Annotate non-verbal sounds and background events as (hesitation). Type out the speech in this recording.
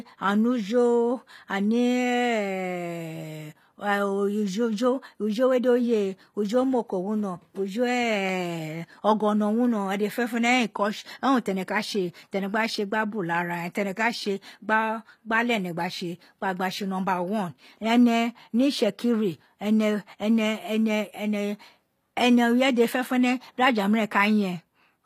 aghan ne (hesitation) ujo ujo we do ye ajo omoko wino ujo (unintelligible) ogono wino, aghan dede jenejene eren cul (hesitation) eren urun tene ka tse, te ne gbo tse gbu bubra ren tene ka tse gba leghe ene gba tse number lo ene ni itsekiri ene ene ene ene ene owun irefe dede fenefene irafa moren ka yen